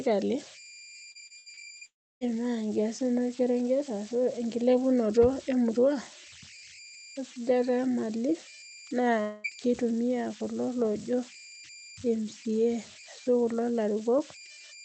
sirkali eimaa nkirenket enkilepunoto emurua wesijata oomali naa kitumiya kulo looji mca, ashu kulo arikok